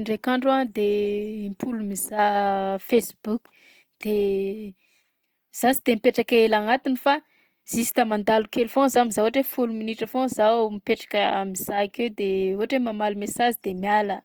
ndraika andro de impolo mizaha Facebook, de za tsy de mipetraka ela agnatiny fa justa mandalo kely foa za mizaha ohatra hoe folo minitra foa zao mipetraka mizaha akeo de ohatra hoe mamaly messazy de miala,